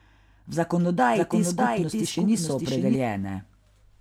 V zakonodaji te skupnosti še niso opredeljene.